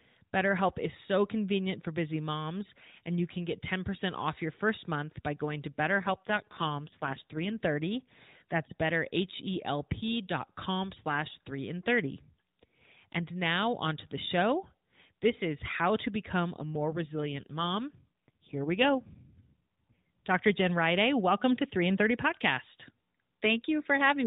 BetterHelp is so convenient for busy moms, and you can get 10% off your first month by going to betterhelp.com slash 3 in 30. That's betterhelp.com slash 3 in 30. And now onto the show this is How to Become a More Resilient Mom. Here we go. Dr. Jen Riday, welcome to 3 in 30 Podcast. Thank you for having